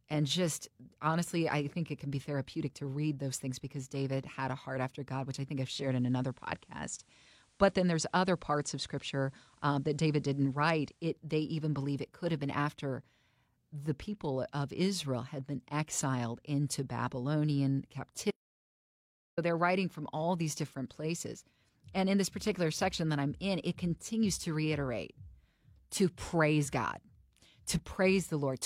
and just honestly, I think it can be therapeutic to read those things because David had a heart after God, which I think I've shared in another podcast. But then there's other parts of Scripture uh, that David didn't write. It they even believe it could have been after the people of Israel had been exiled into Babylonian captivity. they're writing from all these different places. And in this particular section that I'm in, it continues to reiterate to praise God to praise the Lord,